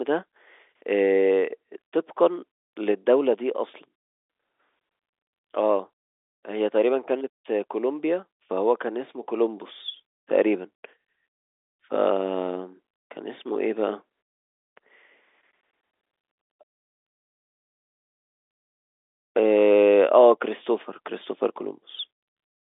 ده آه، طبقا للدولة دي اصلا اه هي تقريبا كانت آه، كولومبيا فهو كان اسمه كولومبوس تقريبا ف كان اسمه ايه بقى اه آه، كريستوفر كريستوفر كولومبوس